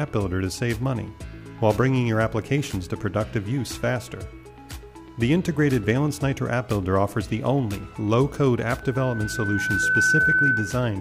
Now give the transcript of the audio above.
app builder to save money, while bringing your applications to productive use faster. The integrated Valence Nitro App Builder offers the only low-code app development solution specifically designed